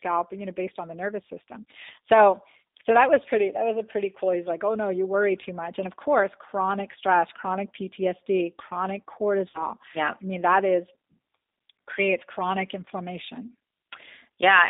scalp you know based on the nervous system so so that was pretty that was a pretty cool he's like oh no you worry too much and of course chronic stress chronic ptsd chronic cortisol yeah i mean that is creates chronic inflammation yeah.